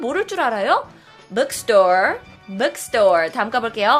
모를 줄 알아요? bookstore, bookstore 다음 가볼게요.